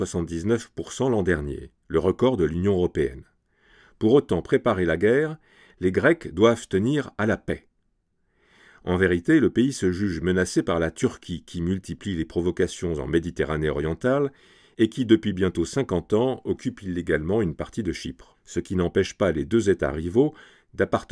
2,79% l'an dernier, le record de l'Union européenne. Pour autant préparer la guerre, les Grecs doivent tenir à la paix. En vérité, le pays se juge menacé par la Turquie qui multiplie les provocations en Méditerranée orientale et qui, depuis bientôt 50 ans, occupe illégalement une partie de Chypre, ce qui n'empêche pas les deux États rivaux